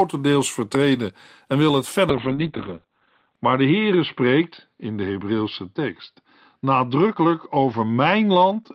grotendeels vertreden en wil het verder vernietigen. Maar de Heere spreekt, in de Hebreeuwse tekst, nadrukkelijk over mijn land